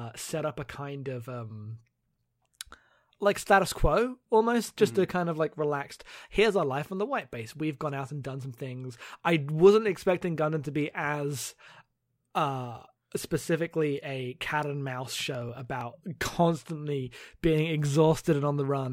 set up a kind of um, like status quo almost just mm a kind of like relaxed here's our life on the white base we've gone out and done some things i wasn't expecting gundam to be as uh specifically a cat and mouse show about constantly being exhausted and on the run